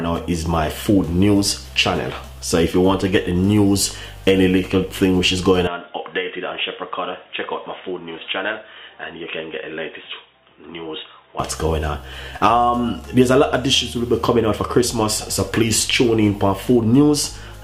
now is my food news channel. So if you want to get the news, any little thing which is going on updated on Chef Ricardo, check out my food news channel and you can get the latest news what's going on um there's a lot of dishes will be coming out for christmas so please tune in for food news